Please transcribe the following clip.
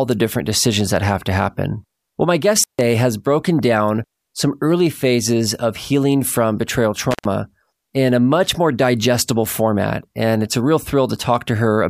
the different decisions that have to happen. Well, my guest today has broken down some early phases of healing from betrayal trauma in a much more digestible format. And it's a real thrill to talk to her